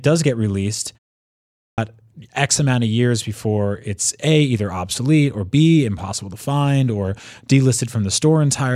does get released, got X amount of years before it's A, either obsolete or B, impossible to find or delisted from the store entirely.